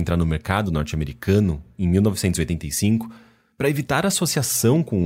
entrar no mercado norte-americano em 1985, para evitar associação com